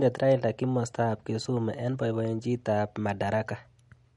Raila kimosta ab Kisumu eng boibojint ab Madaraka.